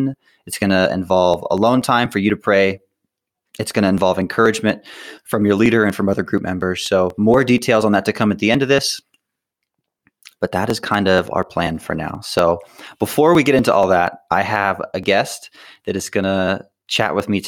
It's going to involve alone time for you to pray it's going to involve encouragement from your leader and from other group members. So, more details on that to come at the end of this. But that is kind of our plan for now. So, before we get into all that, I have a guest that is going to chat with me